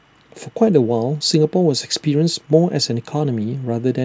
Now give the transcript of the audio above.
for quite A while Singapore was experienced more as an economy rather than